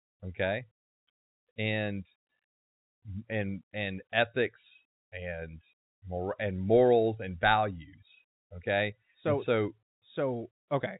okay? And and and ethics and mor- and morals and values, okay? So and so so okay.